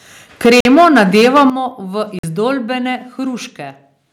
Kremo nadevamo v izdolbene hruške.